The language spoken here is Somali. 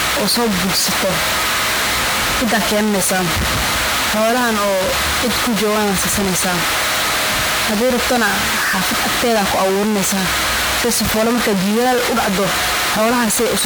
Gariinka induhu u roon ee? Waaxkisto green in duhu ku xiyaadeen. Nafisaa